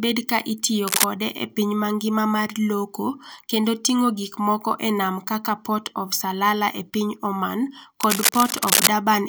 ka itiyo kode e piny mangima mar loko kendo ting'o gik moko e nam kaka Port of Salalah e piny Oman kod Port of Durban